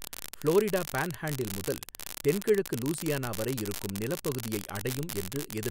Florida panhandle முதல் தென்கிழக்கு Louisiana வரை இருக்கும் நிலப்பகுதியை அடையும் என்று